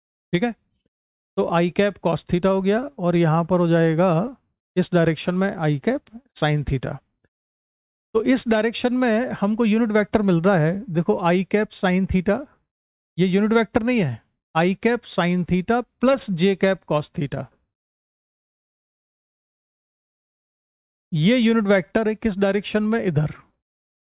ठीक है तो आई कैप कॉस थीटा हो गया और यहाँ पर हो जाएगा इस डायरेक्शन में आई कैप साइन थीटा तो इस डायरेक्शन में हमको यूनिट वेक्टर मिल रहा है देखो आई कैप साइन थीटा ये यूनिट वेक्टर नहीं है I cap sine theta plus J cap cos theta ये यूनिट वेक्टर है किस डायरेक्शन में इधर